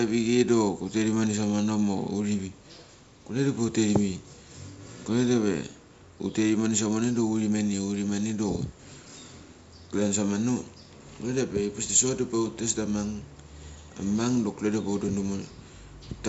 avichei dok huteh imono samo ma hurivi. Kule da upe hutet ivi kule dave, huteh imone sa mane da hupe harivi dok klan samon kule da pe ti pas dasot da hupe hutes da amang, amang dok kule dape hutdontomono.